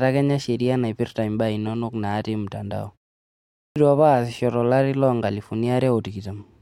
Kenya shaeria naipirta imbaa inonok naati mtandao, neiteru apaa aasisho tolari loonkalifuni are otikitam.